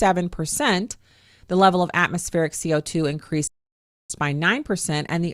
37%, the level of atmospheric CO2 increased by 9%, and the